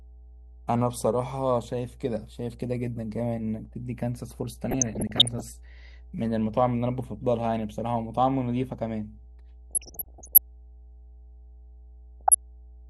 انا بصراحة شايف كده شايف كده جدا كمان انك تدي كانساس فرصة تانية لان كانساس من المطاعم اللي انا بفضلها يعني بصراحة ومطاعم نظيفة كمان